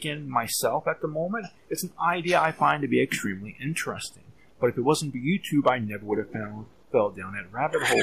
in myself at the moment, it's an idea I find to be extremely interesting. But if it wasn't for YouTube, I never would have found fell down that rabbit hole.